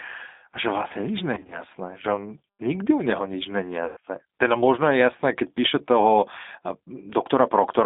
a že vlastne nič není jasné, že on nikdy u neho nič není jasné. Teda možno je jasné, keď píše toho doktora Proktora,